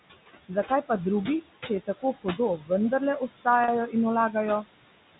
Zakaj pa drugi, če je tako hudo, vendarle ostajajo in vlagajo?